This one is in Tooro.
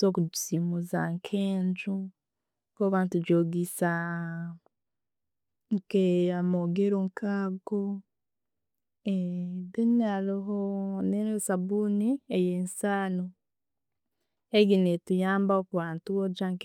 kokigisimuza nkenju orba tujogesa nka amogero nkago. Then haroho esabuuni eyesaano, egyi netuyamba kuba netwogya